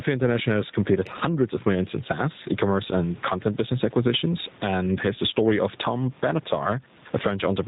FE International has completed hundreds of millions in SaaS, e commerce, and content business acquisitions, and here's the story of Tom Benatar, a French